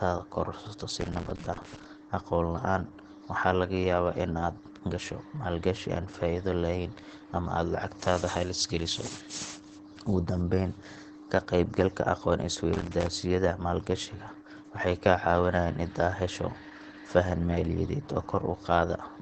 kororsato si nabad ah. Aqoon la’aan waxaa laga yaabaa in aad gasho maalgashi aan faa’iido lahayn ama aad lacagtaada halis geliso. Ugu dambayn, ka qeybgalka aqoon-is-weydaarsiyada maalgashiga waxay kaa caawinayaan in aad hesho fahan maaliyadeed oo kor u qaada